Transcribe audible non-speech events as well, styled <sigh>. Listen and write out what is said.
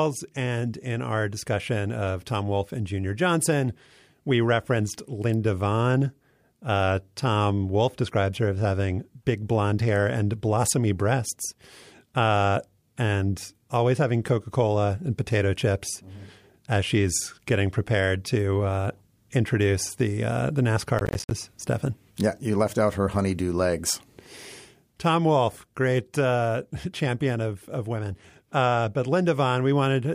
and in our discussion of Tom Wolfe and Junior Johnson, we referenced Linda Vaughn. Uh, Tom Wolfe describes her as having big blonde hair and blossomy breasts, uh, and always having Coca Cola and potato chips. Mm-hmm as she's getting prepared to uh, introduce the uh, the NASCAR races. Stefan. Yeah, you left out her honeydew legs. Tom Wolfe, great uh, <laughs> champion of, of women. Uh, but Linda Vaughn, we wanted